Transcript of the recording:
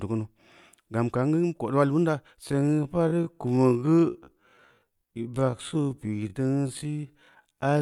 tə kunu’ugam ka’an gə an kaot wə an da’a sem gə pa’at i’i kumi gə ‘i’ bag ba’ak sp’o kə an təngə sii